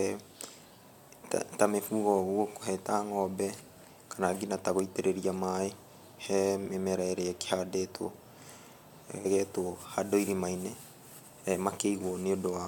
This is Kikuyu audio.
ta mĩbugo ũguo, kũhe ta ngombe kana nginya ta gũitĩrĩria maĩ he mĩmera ĩrĩa ĩkĩhandĩtwo. mategetwo handũ irima-inĩ makĩigwo nĩũndũ wa